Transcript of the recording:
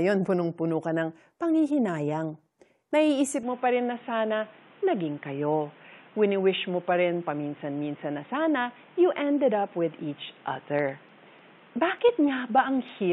ngayon punong-puno ka ng panghihinayang. Naiisip mo pa rin na sana naging kayo. Wini-wish mo pa rin paminsan-minsan na sana you ended up with each other. Bakit nga ba ang